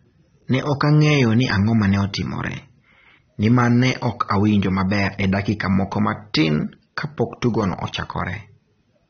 Ne ok ang'eyo ni ang'o ma ne otimore, nimar ne ok awinjo maber e dakika moko matin kapok tugono ochakore.